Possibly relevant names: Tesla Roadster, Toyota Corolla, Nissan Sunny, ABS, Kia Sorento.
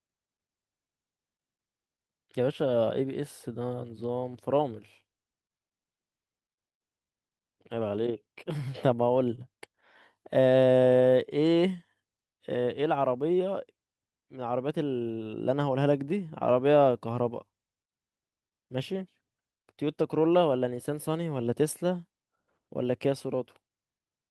يا باشا اي بي اس ده نظام فرامل عيب عليك طب اقول لك. أه ايه آه، ايه العربية من العربيات اللي انا هقولها لك دي عربية كهرباء ماشي تويوتا كرولا ولا نيسان صاني ولا تسلا ولا كيا سوراتو